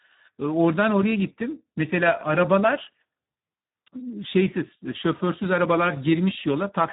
E, oradan oraya gittim. Mesela arabalar şeysiz, şoförsüz arabalar girmiş yola